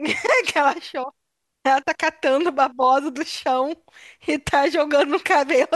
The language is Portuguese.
É que ela achou. Ela tá catando babosa do chão e tá jogando no cabelo